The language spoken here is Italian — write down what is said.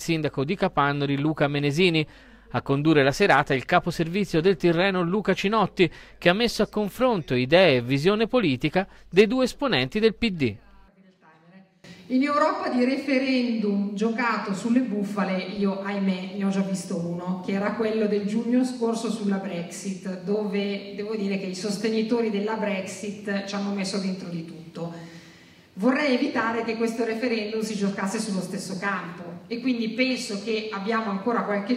sindaco di Capannori Luca Menesini, a condurre la serata il capo servizio del Tirreno Luca Cinotti, che ha messo a confronto idee e visione politica dei due esponenti del PD. In Europa di referendum giocato sulle bufale, io ahimè ne ho già visto uno, che era quello del giugno scorso sulla Brexit, dove devo dire che i sostenitori della Brexit ci hanno messo dentro di tutto vorrei evitare che questo referendum si giocasse sullo stesso campo e quindi penso che abbiamo ancora qualche